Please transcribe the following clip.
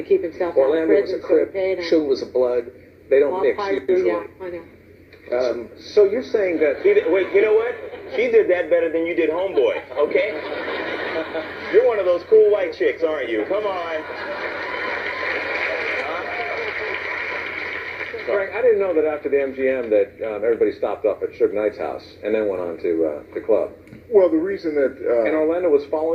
keep himself. Orlando out of prison, was a crip. Suge was a blood. They don't mix usually. Yeah, I know. Um, so you're saying that? Did, wait, you know what? She did that better than you did, homeboy. Okay. You're one of those cool white chicks, aren't you? Come on. Frank, I didn't know that after the MGM that um, everybody stopped off at Suge Knight's house and then went on to uh, the club. Well, the reason that uh, and Orlando was following